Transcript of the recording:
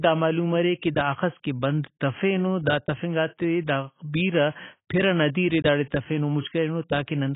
دا معلوم مریک کہ دا اخس کہ بند تفینو دا تفنگاتے دا بیرہ پِر ئنا دیرے داڑے تفینو مُچ کرینو تاکہ نن